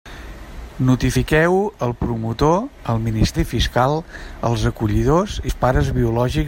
Notifiqueu-ho al promotor, al Ministeri Fiscal, als acollidors als pares biològics